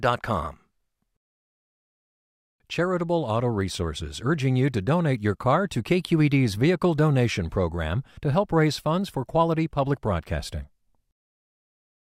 Charitable Auto Resources urging you to donate your car to KQED's Vehicle Donation Program to help raise funds for quality public broadcasting.